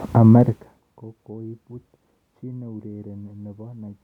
emet ab Afrika kokoibut chi neurereni nebo